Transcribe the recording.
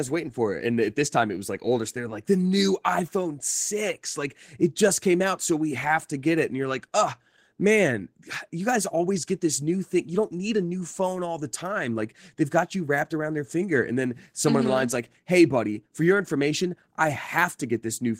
guys waiting for?" And at this time, it was like older, so they're like, "The new iPhone six, like it just came out, so we have to get it." And you're like, "Ah, oh, man, you guys always get this new thing. You don't need a new phone all the time. Like they've got you wrapped around their finger. And then someone mm the mm-hmm. line's like, hey, buddy, for your information, I have to get this new